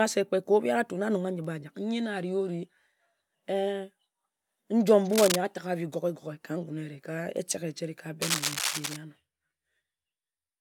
kpe ka obiaratu na nong a yhiba ajak nyi na ari-ori njom mbue nyi atagha abie gog-ge-gog-ge ka ngun ehrie ka etek ejitre ka Bendeghe ehre nyi ehrie anor.